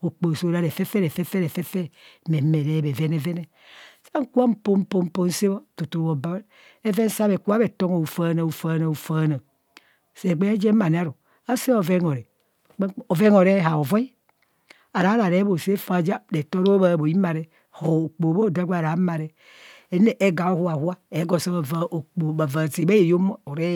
okpoh soo ra refefe refefe refefe mme humo erep bhevenevene. Saa kubho mpo mpo mpo ɛ nse bho tutu obam, bheven saa ekubhe bhe tongho a faa na ofaana ofana egbee jem ani aru asaa bhoven horep bhoven horup haovoi, aara rep hosaa foja reto roboboi ma rep okpoho bho da, ego ahuahua, ego saa bhava afaa saa bha heyong bhoo harep